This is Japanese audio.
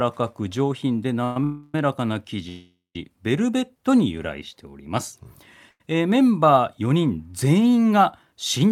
らかく上品で滑らかな生地ベルベットに由来しております、うえー、メンバー4人全員が身